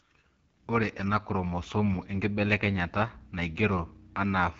Ore ena kromosomu enkibelekenyata naigero ana